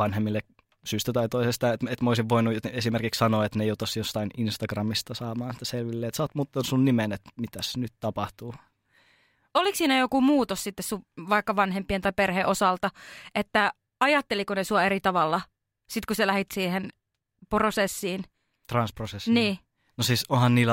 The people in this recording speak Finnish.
vanhemmille syystä tai toisesta, että et mä olisin voinut esimerkiksi sanoa, että ne ole jostain Instagramista saamaan sitä selville, että sä oot muuttanut sun nimen, että mitäs nyt tapahtuu. Oliko siinä joku muutos sitten sun vaikka vanhempien tai perheen osalta, että ajatteliko ne sua eri tavalla, sitten kun sä lähit siihen prosessiin – transprosessiin? Niin. No siis onhan niillä